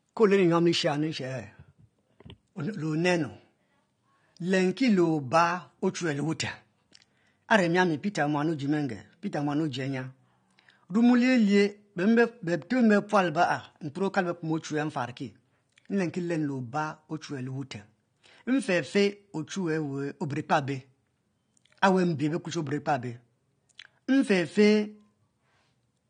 Ke olenu nyuan lishayi ri che le onenu lenki le obu ochuwue le wutem are mi muan opie meng mi peter anya wuluom wulie lie befeb beme bepual be a nkaluo bepom ochuwue mfakin nlen lenu le oba ochuwue le wutem mfe fe ochuwue obunkpube awu mbe che oburu kpabe mfefe